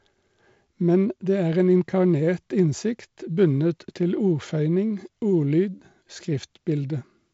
Men det er en inkarnert innsikt, bundet til ordføyning , ordlyd , skriftbilde.